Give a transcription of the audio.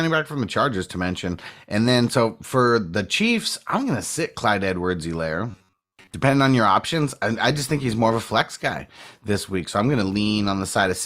back from the Chargers to mention. And then, so for the Chiefs, I'm going to sit Clyde Edwards-Helaire. Depending on your options, I, I, just think he's more of a flex guy this week. So I'm going to lean on the side of